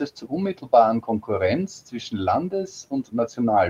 es zur unmittelbaren Konkurrenz zwischen Landes- und Nationalflagge.